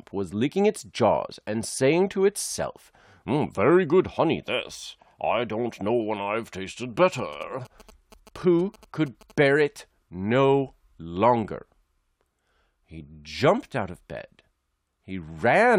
was licking its jaws and saying to itself, mm, Very good honey, this. I don't know when I've tasted better. Pooh could bear it no longer. He jumped out of bed, he ran